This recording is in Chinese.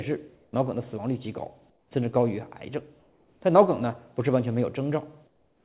示，脑梗的死亡率极高，甚至高于癌症。但脑梗呢不是完全没有征兆，